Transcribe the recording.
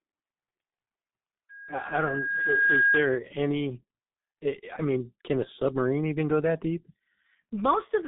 I don't, is there any, I mean, can a submarine even go that deep? most of